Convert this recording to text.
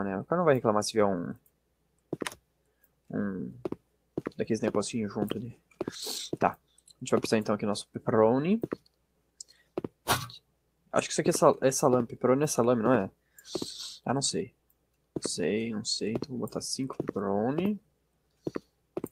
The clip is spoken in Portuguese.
né? O cara não vai reclamar se vier um... Um... Daqueles negocinhos junto ali. Tá. A gente vai precisar então aqui nosso pepperoni. Acho que isso aqui é, sal é salame. Pepperoni é salame, não é? Ah, não sei. Não sei, não sei. Então vou botar 5 pepperoni.